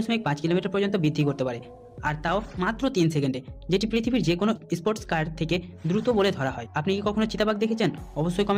দশমিক পাঁচ কিলোমিটার পর্যন্ত বৃদ্ধি করতে পারে আর তাও মাত্র তিন সেকেন্ডে যেটি পৃথিবীর যে কোনো স্পোর্টস কার থেকে দ্রুত বলে ধরা হয় আপনি কি কখনো চিতাবাঘ দেখেছেন অবশ্যই কমেন্ট